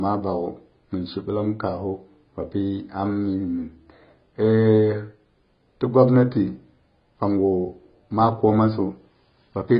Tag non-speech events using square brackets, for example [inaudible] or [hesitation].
ma bakhu hin shi ɓellem kaas som bapi ami mhin nyim, [hesitation] ti gwapnati panggu panggu ma kum massu bapi